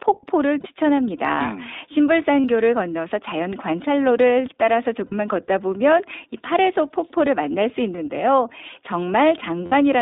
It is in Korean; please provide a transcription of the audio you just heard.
폭포를 추천합니다. 음. 신불산교를 건너서 자연 관찰로를 따라서 조금만 걷다 보면 이 파래소 폭포를 만날 수 있는데요. 정말 장관이랍니다.